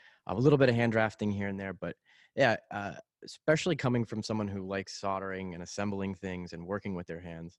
a little bit of hand drafting here and there, but yeah, uh, especially coming from someone who likes soldering and assembling things and working with their hands,